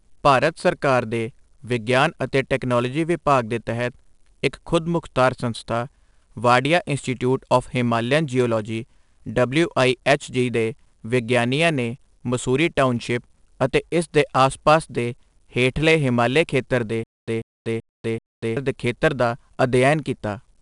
ਭਾਰਤ ਸਰਕਾਰ ਦੇ ਵਿਗਿਆਨ ਅਤੇ ਟੈਕਨਾਲੋਜੀ ਵਿਭਾਗ ਦੇ ਤਹਿਤ ਇੱਕ ਖੁਦਮੁਖ਼ਤਾਰ ਸੰਸਥਾ.ਵਾਡੀਆ institute of Himalayan geology WIHG ਦੇ ਵਿਗਿਆਨੀਆਂ ਨੇ ਮਸੂਰੀ ਟਾਊਨਸ਼ਿਪ ਅਤੇ ਇਸ ਦੇ ਆਸ ਪਾਸ ਦੇ ਹੇਠਲੇ ਹਿਮਾਲੀਆ ਖੇਤਰ ਦੇ ਦੇ ਖੇਤਰ ਦਾ ਅਧਿਐਨ ਕੀਤਾ।